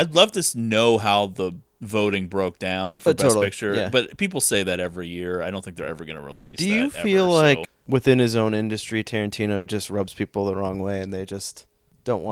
I'd love to know how the voting broke down for oh, Best totally. Picture, yeah. but people say that every year. I don't think they're ever going to release. Do you feel ever, like so. within his own industry, Tarantino just rubs people the wrong way, and they just don't want